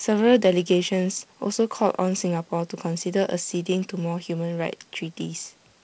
several delegations also called on Singapore to consider acceding to more human rights treaties